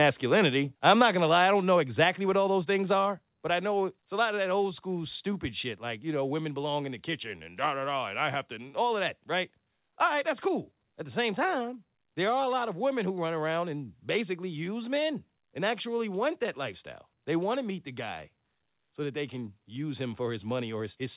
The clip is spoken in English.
masculinity, I'm not gonna lie, I don't know exactly what all those things are, but I know it's a lot of that old school stupid shit, like, you know, women belong in the kitchen and da da da, and I have to, and all of that, right? All right, that's cool. At the same time, there are a lot of women who run around and basically use men and actually want that lifestyle. They wanna meet the guy so that they can use him for his money or his, his